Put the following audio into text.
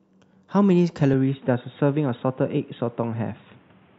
how many calories does a serving of salted egg sotong have